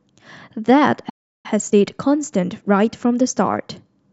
that has stayed constant right from the start